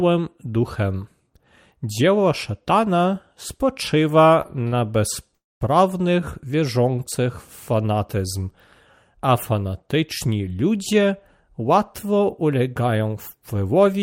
duchem. Dzieło szatana spoczywa na bezprawnych wierzących w fanatyzm, a fanatyczni ludzie łatwo ulegają wpływowi